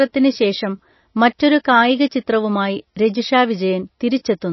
ചിത്രത്തിന് ശേഷം മറ്റൊരു കായിക ചിത്രവുമായി രജിഷ വിജയൻ തിരിച്ചെത്തുന്നു.